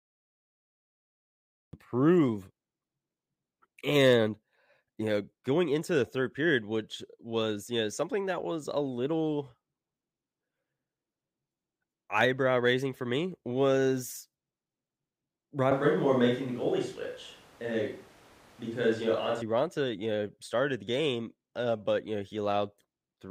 wanting improve. And, you know, going into the third period, which was, you know, something that was a little eyebrow raising for me was Rod Brind'Amour making the goalie switch because you know Antti Raanta, you know, started the game, uh, but you know he allowed